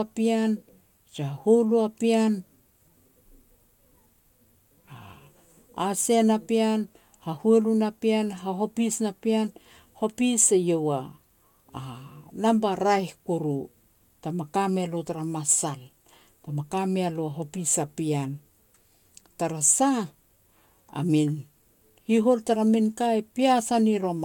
a pean, je hualu a pean, a sia na pean, hahualu na pean, hahopis na pean, hopis eiau a namba raeh kuru tama ka mea lo tara masal, tama ka mea lo a hopis a pean. Tara sah, a min hihol tara min ka e pias a ni